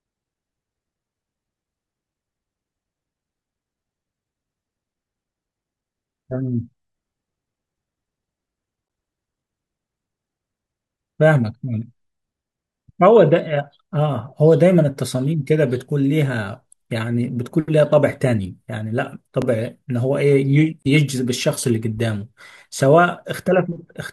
تمام. فاهمك هو ده اه هو دايما التصاميم كده بتكون ليها يعني بتكون ليها طابع تاني يعني لا طابع ان هو ايه ي- يجذب الشخص اللي قدامه سواء اختلف